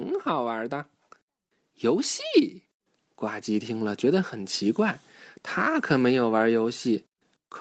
好玩的。游戏，呱唧听了觉得很奇怪，他可没有玩游戏。可